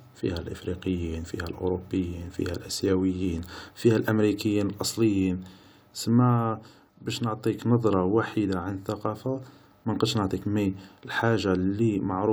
فيها الافريقيين فيها الأوروبيين فيها الاسياويين فيها الامريكيين الاصليين, سما باش نعطيك نضرة واحدة عن الثقافة مانقدش نعطيك مي حاجة الواحدة اللي معروفة